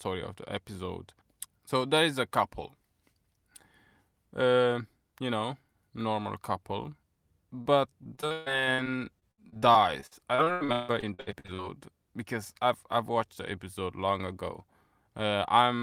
story of the episode. So there is a couple. Uh, you know, normal couple, but the man dies. I don't remember in the episode because I've I've watched the episode long ago. Uh,